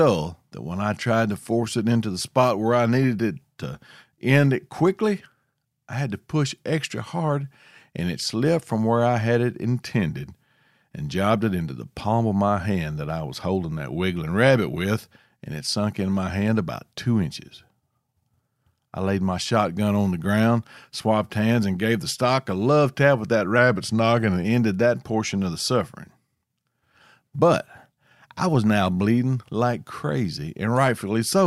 dull that when I tried to force it into the spot where I needed it to end it quickly, I had to push extra hard, and it slipped from where I had it intended and jobbed it into the palm of my hand that I was holding that wiggling rabbit with and it sunk in my hand about two inches. I laid my shotgun on the ground, swapped hands, and gave the stock a love tap with that rabbit's noggin and ended that portion of the suffering. But I was now bleeding like crazy, and rightfully so,